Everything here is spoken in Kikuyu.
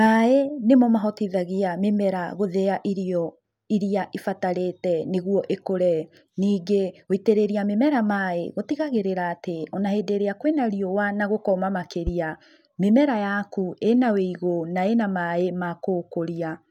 Maaĩ nĩmo mahotithagia mĩmera gũthĩa irio iria ĩbatarĩte nĩguo ĩkũre. Ningĩ, gũitĩrĩria mĩmera maaĩ gũtigagĩrĩra atĩ ona hĩndĩ ĩrĩa kwĩna riũa na gũkoma makĩria, mĩmera yaku ĩna wũigũ na ĩna maaĩ ma kũmĩkũria.